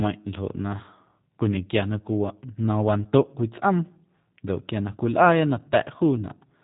nmeiⁿꞌ ljoꞌ na cwiñequia na cwiwaꞌ na wandoꞌ cwii tsꞌoom ndoꞌ quia na cwilꞌaaya nata̱ꞌ juunaꞌ